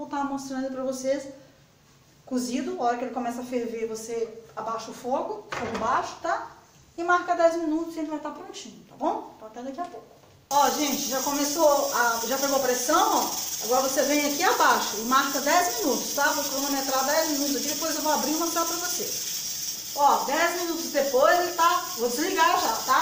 voltar mostrando para vocês cozido. A hora que ele começa a ferver, você abaixa o fogo, fogo baixo, tá? e marca 10 minutos e ele vai estar tá prontinho, tá bom? Então até daqui a pouco. Ó, gente, já começou, a, já pegou pressão, ó. Agora você vem aqui abaixo e marca 10 minutos, tá? Vou cronometrar 10 minutos aqui, depois eu vou abrir e mostrar pra você. Ó, 10 minutos depois ele tá, vou desligar já, tá?